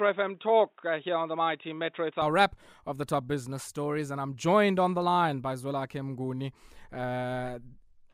FM Talk uh, here on the Mighty Metro. It's our wrap of the top business stories, and I'm joined on the line by Zwelakhe Mnguni, uh,